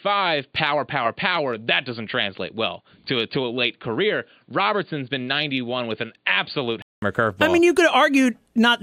95, power, power, power. That doesn't translate well to a, to a late career. Robertson's been 91 with an absolute hammer curveball. I mean, you could argue not